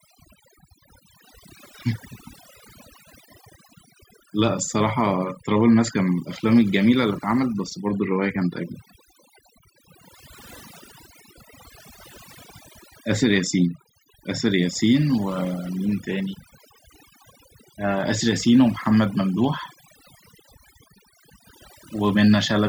لا الصراحة تراب الماس كان من الأفلام الجميلة اللي اتعملت بس برضو الرواية كانت أجمل آسر ياسين آسر ياسين ومين تاني آه، آسر ياسين ومحمد ممدوح ومنة شلبي